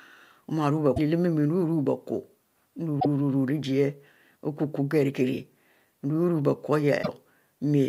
imakie ern lhieh mar mie rue-rueih bieque mrue-rue bieque nten ari kukwu kieri kie, guh leh